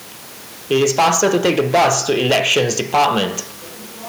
it is faster to take the bus to Elections Department